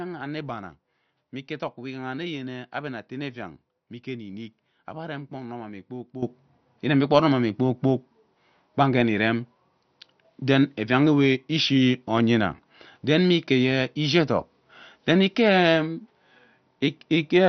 eviang ano bana mme ike edok we ebe ana tene eviang me ike nni nik ebe ram gba onume kpoo kpok iremi gba onum kpoor kpok kpang nge nne irem then eviangwe ishi onyina then mme ikeye ishi edok then ikeem ikem